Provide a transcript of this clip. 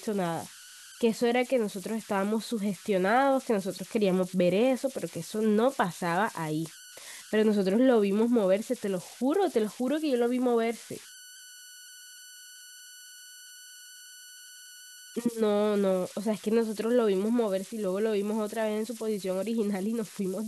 nada, que eso era que nosotros estábamos sugestionados, que nosotros queríamos ver eso, pero que eso no pasaba ahí. Pero nosotros lo vimos moverse, te lo juro, te lo juro que yo lo vi moverse. No, no, o sea, es que nosotros lo vimos moverse y luego lo vimos otra vez en su posición original y nos fuimos